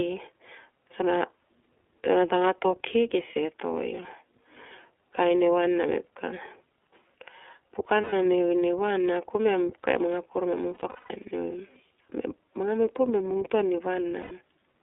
sona tanga to ke ke toyo kain neva ana mepka. Pukana neva ana komia mepka e manga pur me mungto kain ana ma manga mepur me mungto kain neva nama.